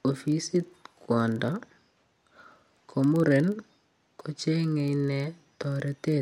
ofisit kwondo ko muren ko chenge inne toretet